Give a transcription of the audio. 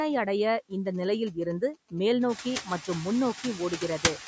அடைய இந்த நிலையில் இருந்து மேல்நோக்கி மற்றும் முன்னோக்கி ஓடுகிறது.